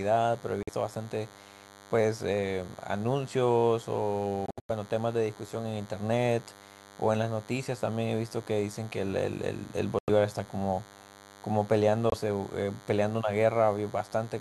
realidad, pero he visto bastante pues eh, anuncios o bueno, temas de discusión en internet o en las noticias también he visto que dicen que el, el, el- el Bolívar está como, como peleándose, eh, peleando una guerra bi- bastante